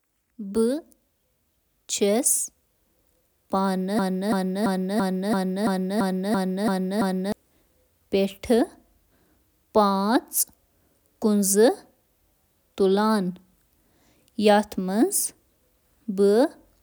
مےٚ چھِ پٮ۪ٹھٕ پانٛژھ کُنٛزٕ نِوان، یِمَن منٛز